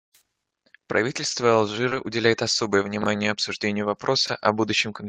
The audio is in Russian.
Правительство Алжира уделяет особое внимание обсуждению вопроса о будущем